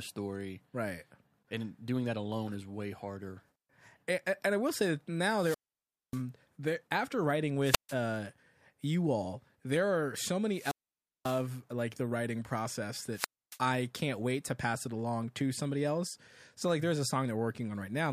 story, right and doing that alone is way harder and I will say that now there after writing uh you all there are so many of like the writing process that I can't wait to pass it along to somebody else. So like there's a song they're working on right now